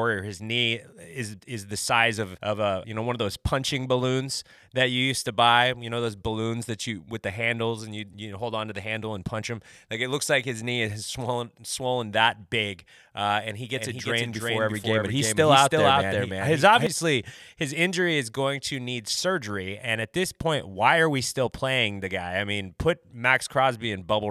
His knee is is the size of, of a, you know, one of those punching balloons that you used to buy, you know, those balloons that you with the handles and you you hold on to the handle and punch them. Like it looks like his knee is swollen swollen that big. Uh, and he gets it drained before every game, but he's still out there, man. He his obviously his injury is going to need surgery. And at this point, why are we still playing the guy? I mean, put Maxx Crosby in bubble